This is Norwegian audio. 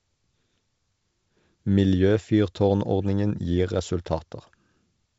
Miljøfyrtårn-ordningen gir resultater.